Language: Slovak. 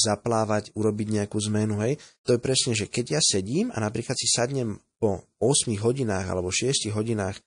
zaplávať, urobiť nejakú zmenu, hej. To je presne, že keď ja sedím a napríklad si sadnem po 8 hodinách alebo 6 hodinách